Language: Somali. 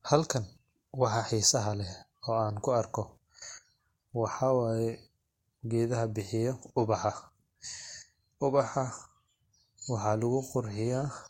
Halkan waxa xiiso hale ayaan ku arko, waxa waayee geedaha bihiya ubaxa. Ubaxa waxaa lagu qurxiyaa